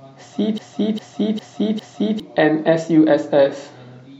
C T and S U S S